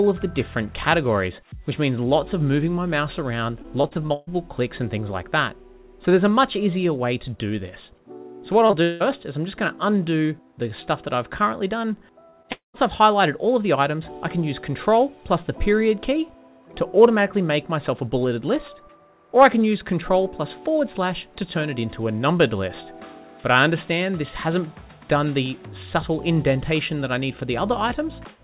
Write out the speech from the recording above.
of the different categories, which means lots of moving my mouse around, lots of multiple clicks and things like that. So there's a much easier way to do this. So what I'll do first is I'm just gonna undo the stuff that I've currently done. once I've highlighted all of the items, I can use control plus the period key to automatically make myself a bulleted list, or I can use control plus forward slash to turn it into a numbered list. But I understand this hasn't done the subtle indentation that I need for the other items,